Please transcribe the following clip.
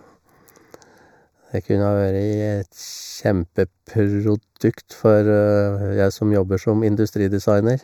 Det kunne ha vøri et kjempeprodukt for jeg som jobber som industridesigner.